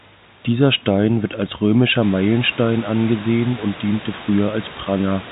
Dieser Stein wird als römischer Meilenstein angesehen und diente früher als Pranger.